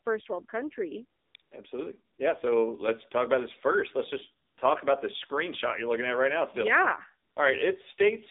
first world country. Absolutely. Yeah. So let's talk about this first. Let's just talk about the screenshot you're looking at right now, still. Yeah. All right. It states